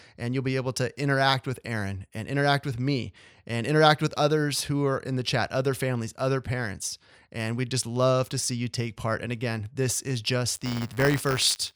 And you'll be able to interact with Erin and interact with me and interact with others who are in the chat, other families, other parents. And we'd just love to see you take part. And again, this is just the very first